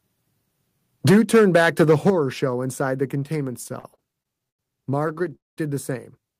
Dew turned back to the horror show inside the containment cell. Margaret did the same.